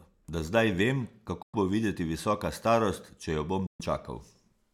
da zdaj vem, kako bo videti visoka starost, če jo bom dočakal.